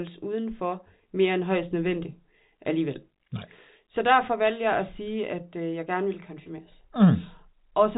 holdes udenfor mere end højst nødvendigt alligevel. Nej. Så derfor valgte jeg at sige, at øh, jeg gerne ville konfirmeres. Mm. Og som